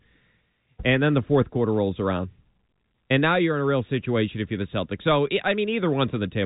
And then the fourth quarter rolls around. And now you're in a real situation if you're the Celtics. So, I mean, either one's on the table.